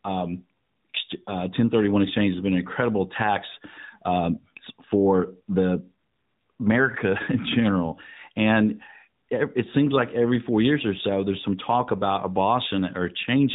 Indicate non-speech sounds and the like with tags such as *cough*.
um, uh, 1031 exchange has been an incredible tax um, for the America *laughs* in general. And it seems like every four years or so, there's some talk about abolishing it or changing